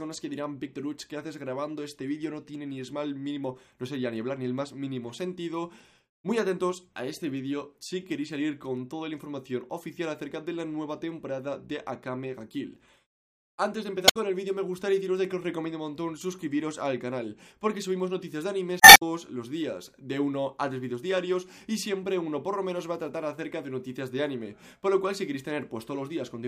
que dirán, Victor Uch, ¿qué haces grabando este vídeo? No tiene ni esmal mínimo, no sería ni hablar ni el más mínimo sentido. Muy atentos a este vídeo si queréis salir con toda la información oficial acerca de la nueva temporada de Akame ga Kill. Antes de empezar con el vídeo me gustaría deciros de que os recomiendo un montón suscribiros al canal Porque subimos noticias de animes todos los días De uno a tres vídeos diarios Y siempre uno por lo menos va a tratar acerca de noticias de anime Por lo cual si queréis tener pues todos los días contenido